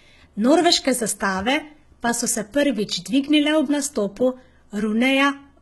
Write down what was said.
Norveške zastave pa so se prvič dvignile ob nastopu Runeja